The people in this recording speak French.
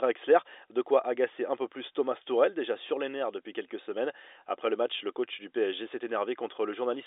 Draxler. De quoi agacer un peu plus Thomas Tourel, déjà sur les nerfs depuis quelques semaines. Après le match, le coach du PSG s'est énervé contre le journaliste